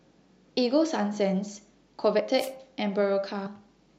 Ego Sunsense Convatec and Berocca